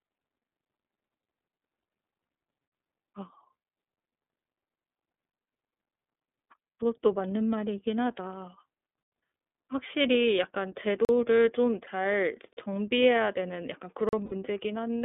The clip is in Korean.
아, 그것도 맞는 말이긴 하다. 확실히 약간 제도를 좀 잘 정비해야 되는 약간 그런 문제긴 한데,